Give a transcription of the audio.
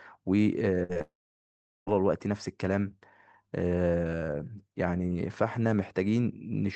وتقريبا الوقت نفس الكلام آه، يعني فاحنا محتاجين